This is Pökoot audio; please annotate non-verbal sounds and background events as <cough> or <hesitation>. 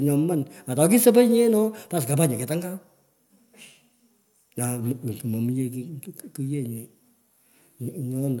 nyoman, ato kisoponyi yee noo bass kapa nyu ketany kau aaa mominye ki <hesitation> kigh ye nyu nyonu